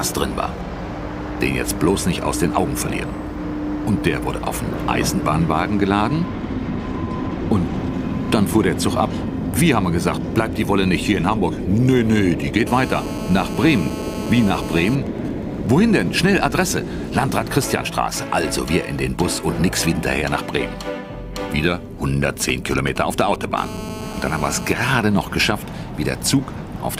was drin war. Den jetzt bloß nicht aus den Augen verlieren. Und der wurde auf einen Eisenbahnwagen geladen. Und dann fuhr der Zug ab. Wie haben wir gesagt, bleibt die Wolle nicht hier in Hamburg? Nö, nö, die geht weiter. Nach Bremen. Wie nach Bremen? Wohin denn? Schnell Adresse. Landrat Christianstraße. Also wir in den Bus und nix hinterher nach Bremen. Wieder 110 Kilometer auf der Autobahn dann haben wir es gerade noch geschafft, wie der Zug auf